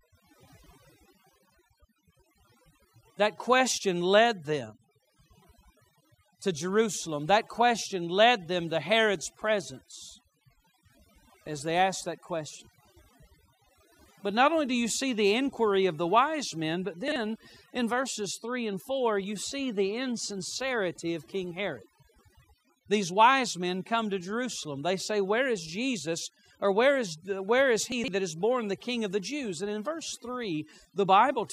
That question led them to Jerusalem, that question led them to Herod's presence as they ask that question. But not only do you see the inquiry of the wise men, but then in verses 3 and 4, you see the insincerity of King Herod. These wise men come to Jerusalem. They say, Where is Jesus, or where is, where is he that is born the king of the Jews? And in verse 3, the Bible